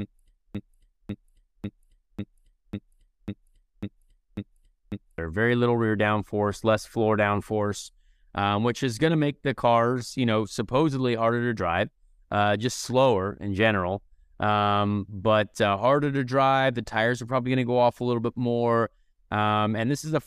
very little rear downforce, less floor downforce, um, which is going to make the cars, you know, supposedly harder to drive, uh, just slower in general, um, but uh, harder to drive. The tires are probably going to go off a little bit more. Um, and this is the